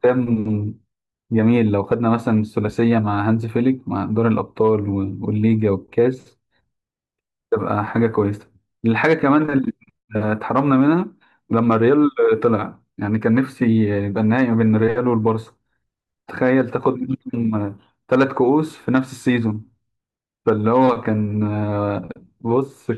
ختام جميل لو خدنا مثلا الثلاثيه مع هانز فيليك مع دور الابطال وال- والليجا والكاس تبقى حاجه كويسه الحاجه كمان اللي آه، اتحرمنا منها لما الريال طلع يعني كان نفسي يبقى النهائي ما بين الريال والبارسا تخيل تاخد منهم ثلاث كؤوس في نفس السيزون فاللي هو كان آه، بص